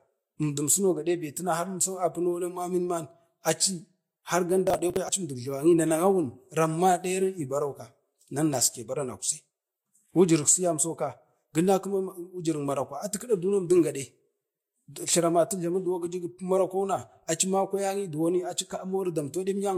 inchuno aci apuno gamdan gaɗe barau man awun ɗeri barau ka nan naske barau nan nakze, tina wujuruk marakwa atu kiɗa wanan əmdin gaɗe, are wanak marakwau har acimso mapunau aci duwon makuwenyi